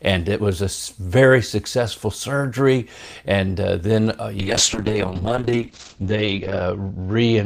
and it was a very successful surgery and uh, then uh, yesterday on monday they uh, reinserted